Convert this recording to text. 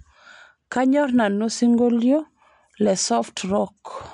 kanyor nanu osingolio le soft rock